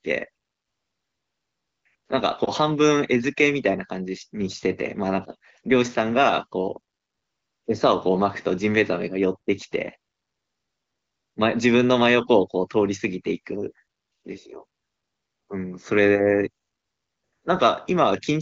て、なんかこう半分餌付けみたいな感じにしてて、まあなんか、漁師さんがこう、餌をこう撒くとジンベエザメが寄ってきて、ま、自分の真横をこう通り過ぎていくんですよ。うん、それで、なんか今は禁